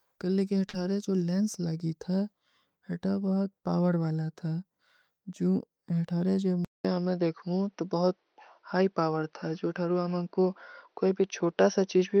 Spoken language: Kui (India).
କ୍ଲିକି ଏଠାରେ ଜୋ ଲେଂସ ଲଗୀ ଥା, ଏଟା ବହୁତ ପାଵର ଵାଲା ଥା। ଜୋ ଏଠାରେ ଜୋ ମୁତେଂ ଆମେଂ ଦେଖମୂଂ, ତୋ ବହୁତ ହାଈ ପାଵର ଥା। କ୍ଲିକି ଏଠାରେ ଜୋ ଡେଲୀ ସ୍କପ ଥା, ଆମାଂକୋ ବାହରେ ଦେଖଵାଲେ, ମଦଦ କରେଂ। କ୍ଲିକି ଏଠାରେ ଜୋ ଲେଂସ ଲଗୀ